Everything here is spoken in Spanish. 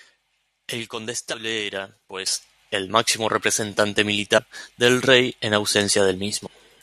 El condestable era, pues, el máximo representante militar del Rey en ausencia del mismo.